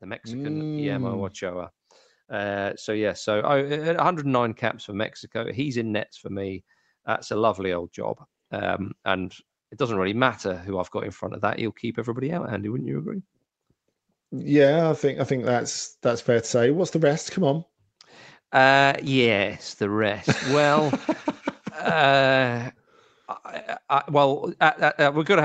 the Mexican mm. Guillermo Ochoa. Uh, so yeah, so oh, 109 caps for Mexico. He's in nets for me. That's a lovely old job, um, and it doesn't really matter who I've got in front of that. He'll keep everybody out. Andy, wouldn't you agree? Yeah, I think I think that's that's fair to say. What's the rest? Come on. Uh, yes, the rest. Well, uh, I, I, well, uh, uh, uh, we've got to